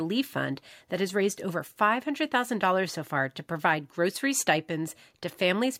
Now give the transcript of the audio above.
relief fund that has raised over $500,000 so far to provide grocery stipends to families